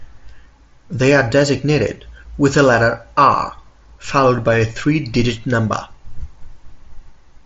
They are designated with the letter "R" followed by a three-digit number.